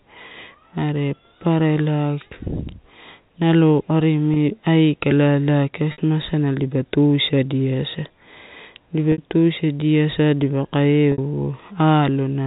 Are papara ela ela nalo arimi aikala ela krismas nalo dipa tuisadiasa, dipa tuisadiasa dipa ka euwa alonalo